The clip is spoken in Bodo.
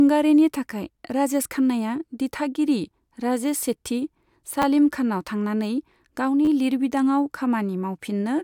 अंगारेनि थाखाय राजेश खान्नाया दिथागिरि राजेश सेठी, सालीम खाननाव थांनानै गावनि लिरबिदाङाव खामानि मावफिननो